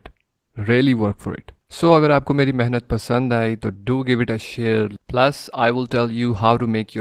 it really work for it so अगर आपको मेरी मेहनत पसंद आई तो do give it a share plus I will tell you how to make